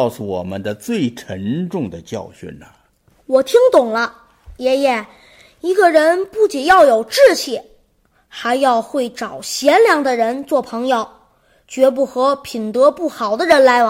诉我们的最沉重的教训呐。我听懂了，爷爷，一个人不仅要有志气。还要会找贤良的人做朋友，绝不和品德不好的人来